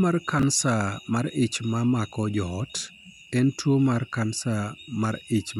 mar kansa mar ich ma mako joot, en tuwo mar kansa mar ich